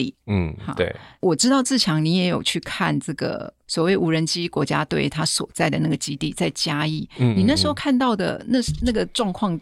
的。嗯，对，我知道自强你也有去看这个所谓无人机国家队他所在的那个基地在嘉义，你那时候看到的那那个状况